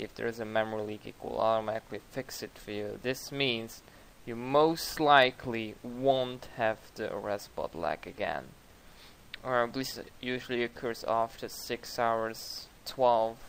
If there is a memory leak, it will automatically fix it for you. This means you most likely won't have the RSBot lag again or this usually occurs after 6 hours 12